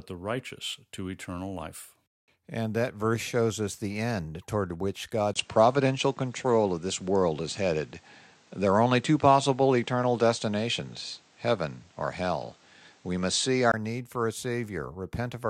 the righteous to eternal life. And that verse shows us the end toward which God's providential control of this world is headed. There are only two possible eternal destinations heaven or hell. We must see our need for a Savior, repent of our